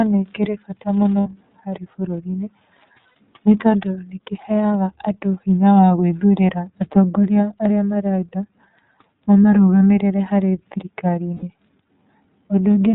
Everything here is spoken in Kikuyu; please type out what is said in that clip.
nĩkĩrĩĩ bata mũno, harĩ bũrũri-inĩ, nĩ tondũ nĩkĩheaga andũ hinya wa gwĩthurĩra atongoria arĩa marenda, mamarũgamĩrĩre harĩ thirikari-ĩnĩ. Ũndũ angĩ